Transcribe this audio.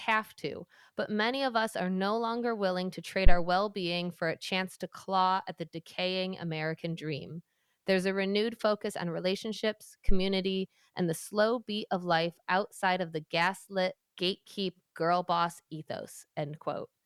have to. But many of us are no longer willing to trade our well being for a chance to claw at the decaying American dream. There's a renewed focus on relationships, community, and the slow beat of life outside of the gaslit, gatekeep, girl boss ethos. End quote.